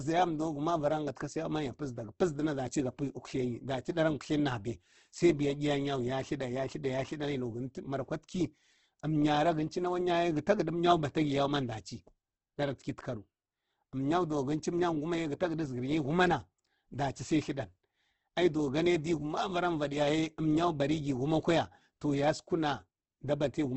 zayam do guma avaran gatkasa yauman ya pəzda. Dachi ukjlanyi na be sai biyan dayəŋ yau ya tlada ya tlada, mara kwatki əmnyara gincu nawan yaye, gə tagədu əmyau batagi yauman dachi, daratki ətkaru. Ʒmnyau duwo gənchu əmnyan gumaye, gə tagədu azgaryi guma naa, daci sai tladan, ayi duwan ganidu gumavarau vada yaye əmnyau barigi guma na to yaskuna da bate